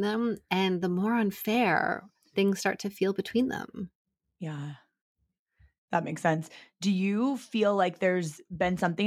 them and the more unfair things start to feel between them yeah that makes sense. Do you feel like there's been something